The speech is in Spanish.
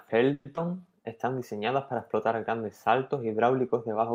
Pelton están diseñadas para explotar grandes saltos hidráulicos de bajo